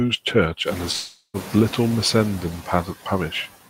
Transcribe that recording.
Church and is of Little Missenden parish.